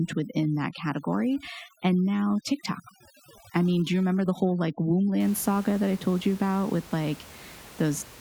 meant within that category. And now TikTok. I mean, do you remember the whole like Wombland saga that I told you about with like those